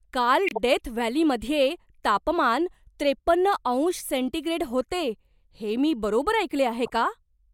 काल डेथ व्हॅलीमध्ये तापमान त्रेपन्न अंश सेंटीग्रेड होते हे मी बरोबर ऐकले आहे का?